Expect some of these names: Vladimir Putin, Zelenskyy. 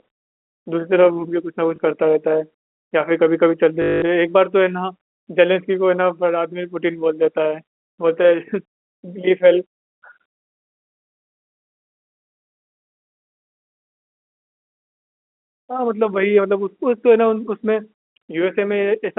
दूसरी तरफ घूम के कुछ ना कुछ करता रहता है या फिर कभी कभी चलते चलते एक बार तो है ना जेलेंस्की को है ना व्लादिमीर पुतिन बोल देता है बोलता है ये फेल हाँ मतलब वही है मतलब उसको तो है ना उन- उसमें यूएसए में ऐसा